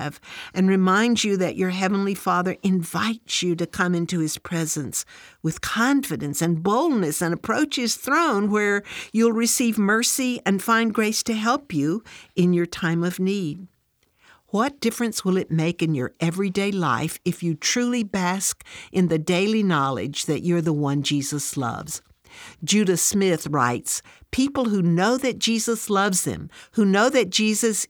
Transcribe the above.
and reminds you that your Heavenly Father invites you to come into His presence with confidence and boldness and approach His throne where you'll receive mercy and find grace to help you in your time of need. What difference will it make in your everyday life if you truly bask in the daily knowledge that you're the one Jesus loves? Judah Smith writes People who know that Jesus loves them, who know that Jesus